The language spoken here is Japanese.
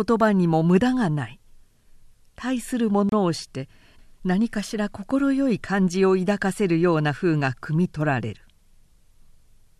言葉にも無駄がない対するものをして何かしら快い感じを抱かせるような風が汲み取られる「